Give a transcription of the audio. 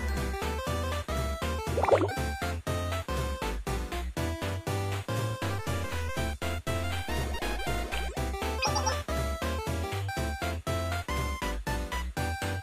何